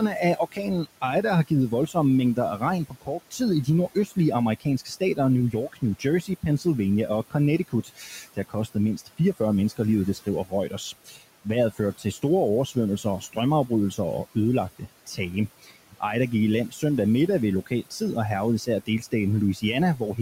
af orkanen Ida har givet voldsomme mængder regn på kort tid i de nordøstlige amerikanske stater New York, New Jersey, Pennsylvania og Connecticut. Det har kostet mindst 44 mennesker livet, det skriver Reuters. Vejret førte til store oversvømmelser, strømafbrydelser og ødelagte tage. Ida gik i land søndag middag ved lokal tid og hervede især delstaten Louisiana, hvor